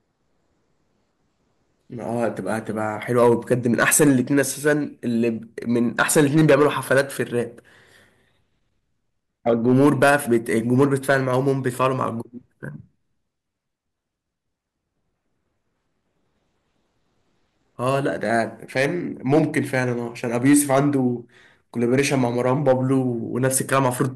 اه هتبقى هتبقى حلوه قوي بجد من احسن الاتنين اساسا اللي ب- من احسن الاتنين بيعملوا حفلات في الراب الجمهور بقى في بيت... الجمهور بيتفاعل معاهم هم بيتفاعلوا مع الجمهور فاهم؟ اه لا ده فاهم ممكن فعلا اه عشان ابو يوسف عنده كولابوريشن مع مروان بابلو ونفس الكلام مع فروتو